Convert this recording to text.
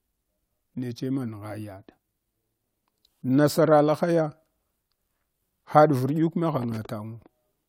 neche ma ngha yaɗa, nasara lahaya haɗ vardguk maghanga tangu